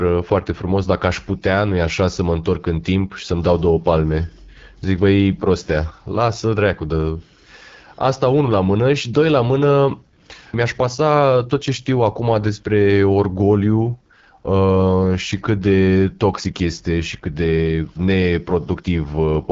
foarte frumos dacă aș putea, nu-i așa, să mă întorc în timp și să-mi dau două palme Zic, băi, prostea, lasă dracu de... Asta unul la mână și doi la mână mi-aș pasa tot ce știu acum despre orgoliu uh, și cât de toxic este și cât de neproductiv uh,